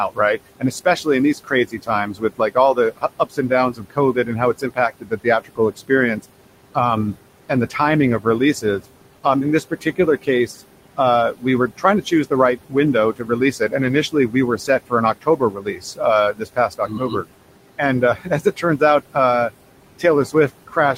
out, right? And especially in these crazy times with like all the uh, ups and downs of COVID and how it's impacted the theatrical experience um, and the timing of releases. Um, in this particular case, uh, we were trying to choose the right window to release it, and initially we were set for an October release uh, this past October. Mm-hmm. And uh, as it turns out, uh, Taylor Swift crashed